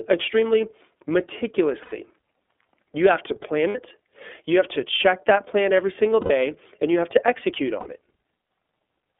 extremely meticulously. You have to plan it, you have to check that plan every single day, and you have to execute on it.